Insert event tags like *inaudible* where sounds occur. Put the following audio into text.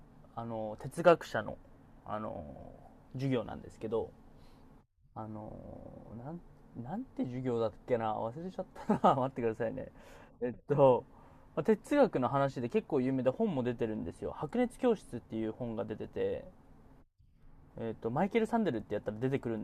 あの、哲学者の、あの、授業なんですけど、あの、なん、なんて授業だっけな忘れちゃったな *laughs* 待ってくださいね。えっと、まあ哲学の話で結構有名で本も出てるんですよ。白熱教室っていう本が出てて、えっと、マイケル・サンデルってやったら出てくるん